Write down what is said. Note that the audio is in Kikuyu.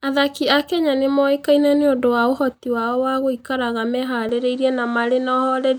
Athaki a Kenya nĩ moĩkaine nĩ ũndũ wa ũhoti wao wa gũikaraga meharĩirie na marĩ na ũhooreri